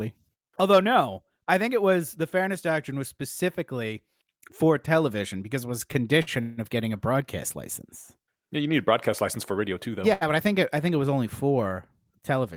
Although, no, I think it was the fairness doctrine was specifically for television because it was condition of getting a broadcast license. Yeah, you need a broadcast license for radio too, though. Yeah, but I think it, I think it was only for television.